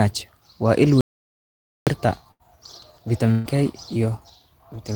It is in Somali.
Waa il birta, fitamiin K, iyo